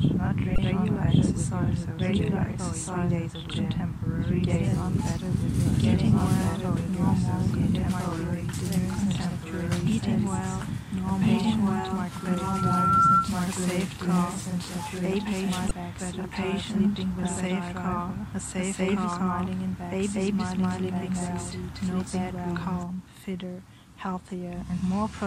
not drinking, getting regular exercise, regular exercise, three days a gym, temporary, getting on better with yourself, getting on better with yourself, contemporary, contemporary, eating well, normal, mark a safe call, a patient, a patient, a safe call, a safe a baby smiling in backseat, no bad, calm, fitter, healthier, and more